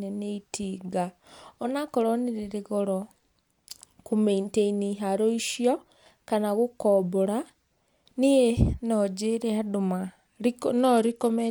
nĩ itinga onakorwo nĩ rĩrĩ goro kũ maintain harrow icio kana gũkombora, niĩ nonjĩre andũ ma no recommend